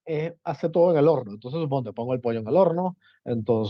eh, hace todo en el horno. Entonces, suponte, pongo el pollo en el horno. Entonces,